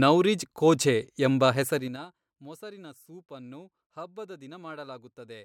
ನೌರಿಜ್ ಕೋಝೆ ಎಂಬ ಹೆಸರಿನ ಮೊಸರಿನ ಸೂಪ್ ಅನ್ನು ಹಬ್ಬದ ದಿನ ಮಾಡಲಾಗುತ್ತದೆ